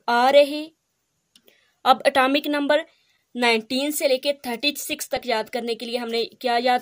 आ रहे अब atomic number nineteen से लेके थर्टी सिक्स तक याद करने के लिए हमने क्या याद